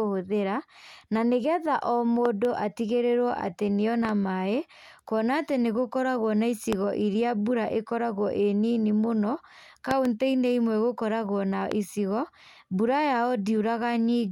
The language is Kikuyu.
kũhũthĩra, na nĩgetha o mũndũ atigĩrĩrwo atĩ nĩona maĩ, kuona atĩ nĩgũkoragwo na icigo iria mbura ĩkoragwo ĩ nini mũno, kaũntinĩ imwe gũkoragwo na icigo, mbura yao ndiuraga nyingĩ